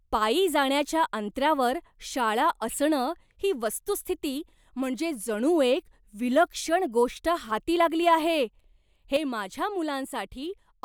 पायी जाण्याच्या अंतरावर शाळा असणं ही वस्तुस्थिती म्हणजे जणू एक विलक्षण गोष्ट हाती लागली आहे. हे माझ्या मुलांसाठी